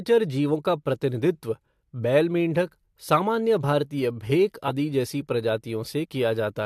जीवों का प्रतिनिधित्व बैल मेंढक, सामान्य भारतीय भेक आदि जैसी प्रजातियों से किया जाता